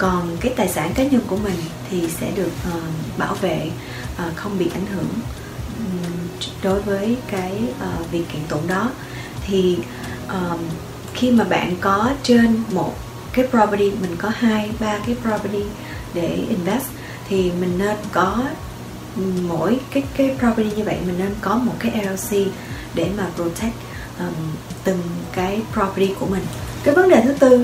còn cái tài sản cá nhân của mình thì sẽ được uh, bảo vệ uh, không bị ảnh hưởng đối với cái uh, việc kiện tụng đó thì uh, khi mà bạn có trên một cái property mình có hai ba cái property để invest thì mình nên có mỗi cái cái property như vậy mình nên có một cái LLC để mà protect um, từng cái property của mình cái vấn đề thứ tư